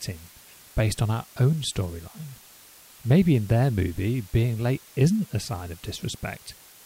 based on our own storyline. Maybe in their movie, being late isn't a sign of disrespect,